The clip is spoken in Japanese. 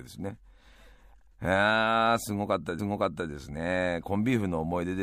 うですねあーすごかったですねコンビーフの思い出で